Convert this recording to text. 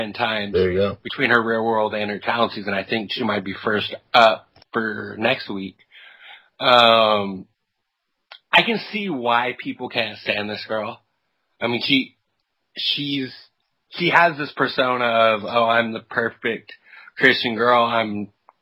times between her real world and her talent season. I think she might be first up for next week. Um, I can see why people can't stand this girl. I mean, she, she's, she has this persona of, oh, I'm the perfect Christian girl. I'm